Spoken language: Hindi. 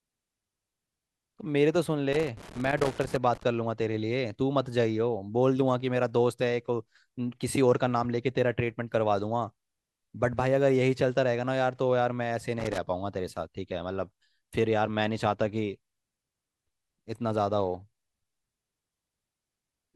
मेरे तो सुन ले मैं डॉक्टर से बात कर लूंगा तेरे लिए तू मत जाइयो बोल दूंगा कि मेरा दोस्त है एक न- किसी और का नाम लेके तेरा ट्रीटमेंट करवा दूंगा बट भाई अगर यही चलता रहेगा ना यार तो यार मैं ऐसे नहीं रह पाऊंगा तेरे साथ ठीक है मतलब फिर यार मैं नहीं चाहता कि इतना ज़्यादा हो